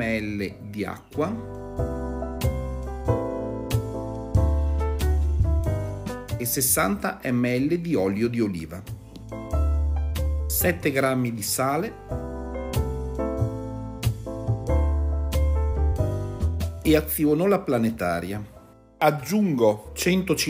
ml di acqua e 60 ml di olio di oliva, 7 g di sale e aziono la planetaria aggiungo 150